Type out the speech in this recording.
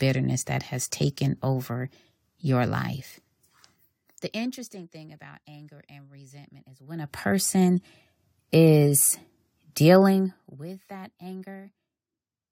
bitterness that has taken over your life. The interesting thing about anger and resentment is when a person is dealing with that anger